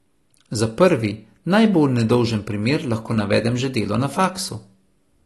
Za prvi, najbolj nedolžen primer lahko navedem že delo na faksu.